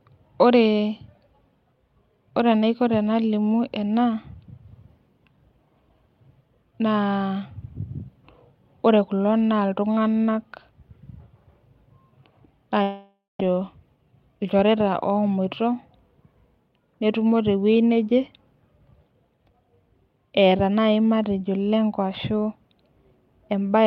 Ore enaiko tenalimu ena naa ore kulo naa iltung'anak naai ilchoreta ooshomoita netumo tewueji neje eeta naai matejo lengo ashu embaye